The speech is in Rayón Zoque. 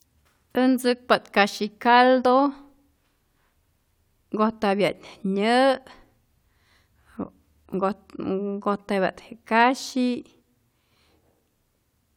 Äj ntzäkpa't kasyi caldo nkojtapya't nyä, n n nkojtapya't kasyi,